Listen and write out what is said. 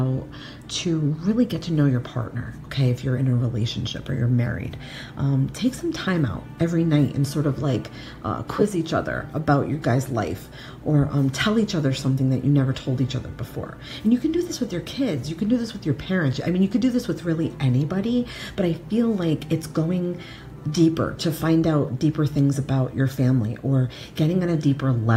out to really get to know your partner, okay, if you're in a relationship or you're married. Um, take some time out every night and sort of like uh, quiz each other about your guys' life or um, tell each other something that you never told each other before. And you can do this with your kids, you can do this with your parents. I mean, you could do this with really anybody, but I feel like it's going deeper to find out deeper things about your family or getting on a deeper level